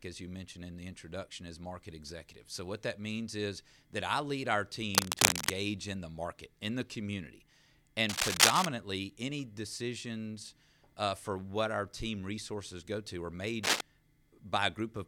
as you mentioned in the introduction, is market executive. So, what that means is that I lead our team to engage in the market, in the community. And predominantly, any decisions uh, for what our team resources go to are made by a group of